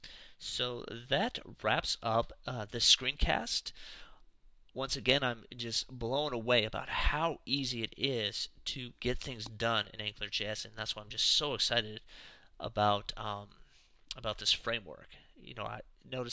So that wraps up uh, this screencast. Once again, I'm just blown away about how easy it is to get things done in AngularJS, and that's why I'm just so excited about um, about this framework. You know, I noticed